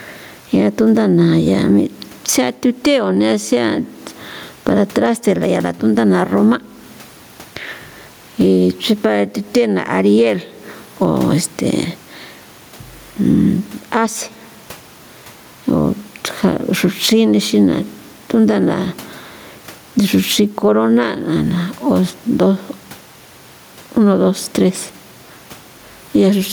ya tundana ya sea thuthe sea para traste ya la tundana roma o chi para tuthena ariel o este ace o thja xruchrin tundana xruchrin corona na os do uno dos tres ya xruchrin